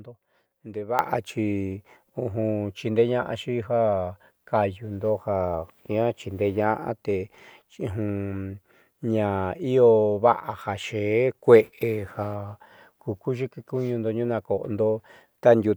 ndee va'a xi xindeena'axi ja kaayuundo ja jiaa xiindeena'a te ñaaiio va'a ja xe'e kue'e ja ku kuuyi'iki kuuñundo tniuu na ko'ondo tandiute